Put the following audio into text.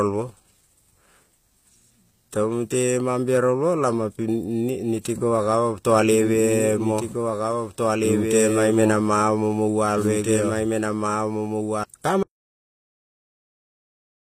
tong mute mambiarolmo la ma ping nete koma ka mo toaleve-mo mute menama-mo mo moval-me geviong, ka